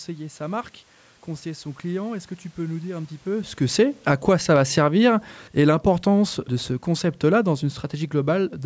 conseiller sa marque, conseiller son client. Est-ce que tu peux nous dire un petit peu ce que c'est, à quoi ça va servir et l'importance de ce concept-là dans une stratégie globale de